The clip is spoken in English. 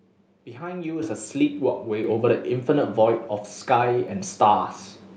behind you is a sleek walkway over the infinite void of sky and stars